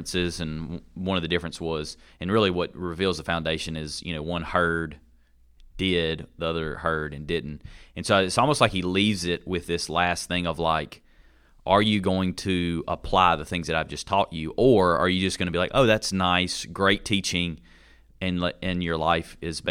differences, and one of the difference was, and really what reveals the foundation is, you know, one heard did, the other heard and didn't, and so it's almost like he leaves it with this last thing of like, are you going to apply the things that I've just taught you, or are you just going to be like, oh, that's nice, great teaching, and and your life is